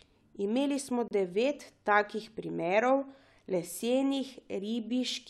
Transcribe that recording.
Imeli smo devet takih primerov lesenih ribiških